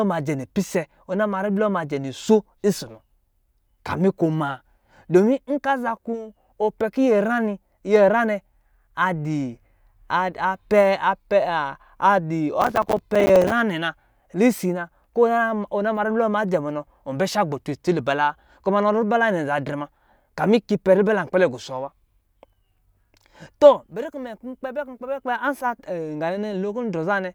wɔ jɛ nipise, ɔ naa na ma ribli wɔ majɛ niso nsɔ̄ nɔ kamin kɔ̄ maa. Dɔmin nka zaa kɔ̄ ɔ kɔ̄ ɔ pɛ kɔ̄ nyɛra nɛ, nyɛra nɛ a dii a a pɛ a pɛ, a a dii aza kɔ̄ ɔ pɛ nyɛra nɛ na lisin na kɔ̄ ɔ na ma ɔ na ma ribli wɔ jɛ munɔ, ɔ bɛ shagbatu itsi lubala, kɔ̄ maa nɔ lubala nɛ zan drɛ ma, kamin kiyi pɛ lubala kpɛlɛ gɔsɔɔ wa. Tɔ bɛri kɔ̄ mɛ n kpɛ bɛ n kpɛ bɛ kpɛ ngā nɛnɛ lo kɔ̄ n drɔ zaanɛ,